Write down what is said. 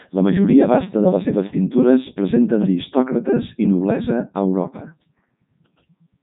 La majoria vasta de les seves pintures presenten aristòcrates i noblesa a Europa.